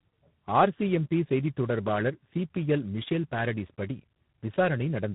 RCMP செய்தித் தொடர்பாளர் CPL, Michelle Paradis படி, விசாரணை நடந்து